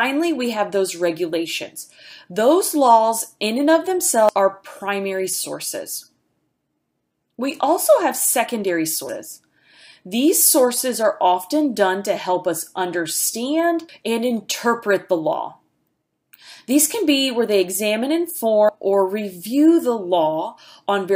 finally, we have those regulations. Those laws, in and of themselves, are primary sources. We also have secondary sources. These sources are often done to help us understand and interpret the law. These can be where they examine, inform, or review the law on